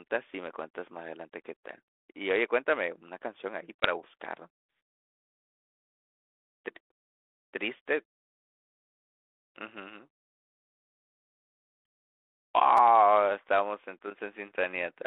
apuntas y me cuentas más adelante qué tal. Y oye, cuéntame una canción ahí para buscar. Tri- triste. Ujú. Ah, estamos entonces en sintonía